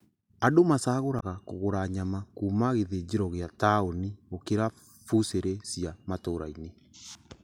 Andũ macagũraga kũgũra nyama kuma gĩthĩnjĩro gia taũni gũkĩra bucĩrĩ cia matura-inĩ